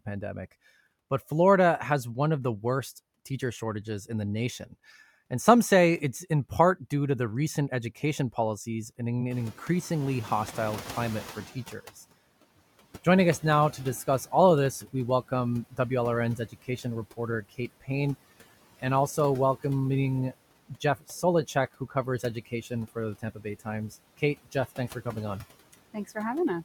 pandemic, but Florida has one of the worst teacher shortages in the nation. And some say it's in part due to the recent education policies and an increasingly hostile climate for teachers. Joining us now to discuss all of this, we welcome WLRN's education reporter Kate Payne and also welcoming Jeff Solochek, who covers education for the Tampa Bay Times. Kate, Jeff, thanks for coming on. Thanks for having us.